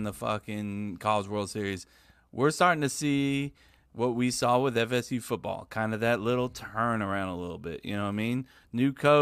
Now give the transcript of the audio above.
the fucking College World Series, we're starting to see what we saw with FSU football, kind of that little turnaround a little bit. You know what I mean? New coach